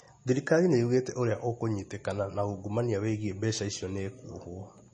Thirikari nĩyugte ũrĩa ukũnyitĩkana na ũngumania wĩgĩi mbeca icio nĩ ekwohwo.